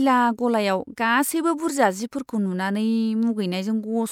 मैला गलायाव गासैबो बुरजा जिफोरखौ नुनानै मुगैनायजों गसंनो